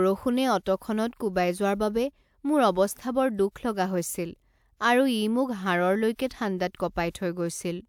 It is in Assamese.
বৰষুণে অটোখনত কোবাই যোৱাৰ বাবে মোৰ অৱস্থা বৰ দুখলগা হৈছিল আৰু ই মোক হাড়ৰলৈকে ঠাণ্ডাত কঁপাই থৈ গৈছিল।